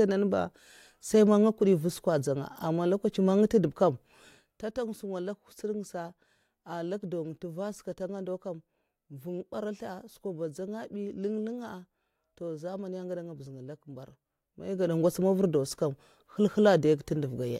nta'nan ba sai mana nga nkudi nva sakwa ndzenga aman lokachin man nga ntudeb kam nta nteng sunga nlek nhwutsud ngasa ah lek daw nga nteva sa kata nga ndow kam vunga mbarizl'a skwa ba ndzenga bi nlin nlinga to zamani nga gada nga mbuznga lek mbar, ai gwoda ngwots mavar dawsa kam nhel'nhella n'daiga nta nduvgai'nya.